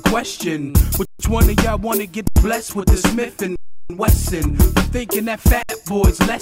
question. Which one of y'all wanna get blessed with the Smith and Wesson? You're thinking that fat boy's less